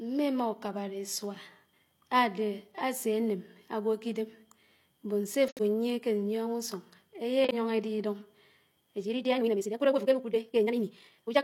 Mmémá ákábárísùá ádéhé áséném ágwó k’idém mbòn séfò ányié ké ñyióñ ùsùñ éyóñ édá ídúñ ájíd ídídíá ínáñ ínémésít, ákùd ágwò áfò kéhikùdé ké ányán íní ùjáòò